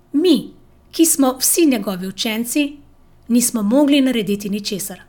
Mi, ki smo vsi njegovi učenci, nismo mogli narediti ničesar.